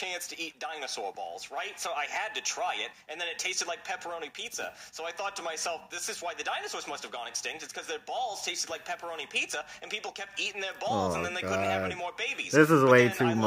chance to eat dinosaur balls, right? So I had to try it, and then it tasted like pepperoni pizza. So I thought to myself, this is why the dinosaurs must have gone extinct. It's because their balls tasted like pepperoni pizza, and people kept eating their balls, oh, and then they God. couldn't have any more babies. This is but way too I much.